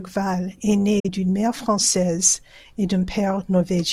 Bergvall est née d'une mère française et d'un père norvégien.